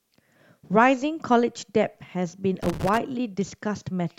rising college debt has been a widely discussed matter